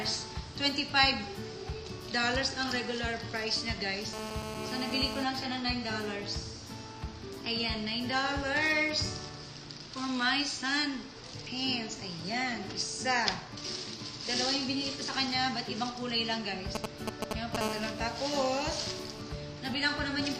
$9. $25 ang regular price niya guys. So nabili ko lang siya ng $9. Ayan, $9 for my son pants. Ayan, isa. Dalawa yung binili ko sa kanya, but ibang kulay lang, guys. Yung pantalon. Tapos, nabilang ko naman yung